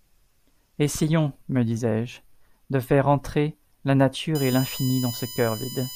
Essayons, me disais-je, de faire entrer la nature et l'infini dans ce coeur vide.